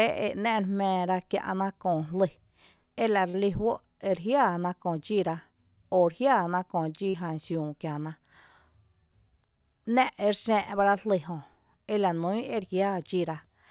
re jmⱥⱥra kiä’ná köö jlí ela re lí juó’ ere jiⱥⱥ ná köo dxírá o re jiⱥⱥ ná köo dxí xiüü kiäná. ‘Nⱥ’ ere xⱥⱥ’bara jlý jö ela nún ere jiⱥⱥ dxíra